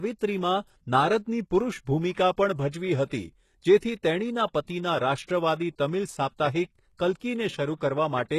'સાવિત્રી'માં નારદની પુરુષ ભૂમિકા પણ ભજવી હતી, જેથી તેણીના પતિના રાષ્ટ્રવાદી તમિલ સાપ્તાહિક કલ્કીને શરૂ કરવા માટે